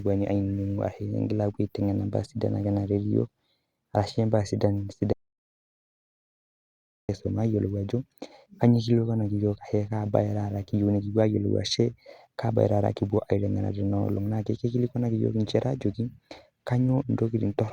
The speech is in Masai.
apuo aiteng'ena mbaa naretu aisuma Ajo kainyio eikilikuanaki iyiok ashu Kaa mbae taa kiyiu nipuo ayiolou ashu Kaa mbae kipuo aikilikua Tena olong eikilikuanaki iyiok njere ajoki kainyio ntokitin torok